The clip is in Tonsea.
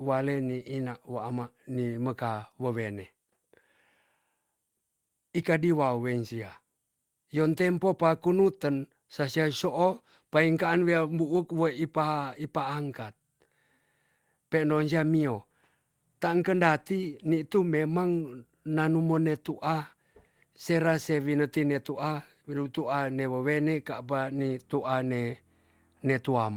wale ni ina wu ama ni meka wowene ikadiwa wowensia yon tempo pa kunuten saia i soo paengkaan wia mbuuk wai pa ipa angkat pendon sya mio tang kendati nitu memang nanu mo ne tua sera se wineti ne tua winutua ne wowene kapa ni tua ne netu ama